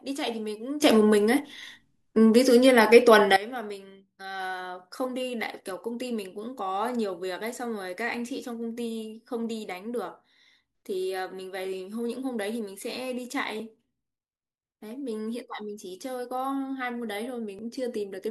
đi chạy thì mình cũng chạy một mình ấy. Ừ, Ví dụ như là cái tuần đấy mà mình ờ, không đi đại kiểu công ty mình cũng có nhiều việc ấy xong rồi các anh chị trong công ty không đi đánh được thì ờ, mình về hôm những hôm đấy thì mình sẽ đi chạy. Đấy, mình hiện tại mình chỉ chơi có hai môn đấy thôi, mình cũng chưa tìm được cái